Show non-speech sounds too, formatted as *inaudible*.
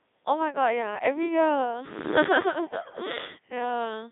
oh-my-god ya every year *laughs* ya